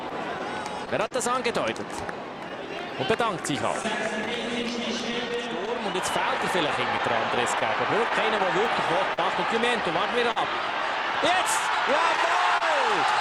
Wer hat das angedeutet? Und bedankt sich auch. und jetzt fällt er vielleicht hinter Andres Gegner. Aber keiner, der wirklich Wort macht. Und Pimento, warten wir ab. Jetzt! Jawohl!